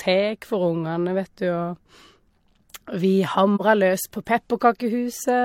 for ungene, vet du, og vi hamra løs på pepperkakehuset,